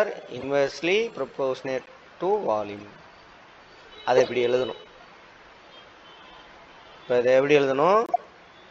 inversely proportionate to volume அதை எப்படி எழுதணும் இப்போ இதை எப்படி எழுதணும்